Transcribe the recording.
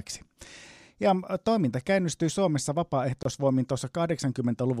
Ja toiminta käynnistyi Suomessa vapaaehtoisvoimin tuossa 80-luvun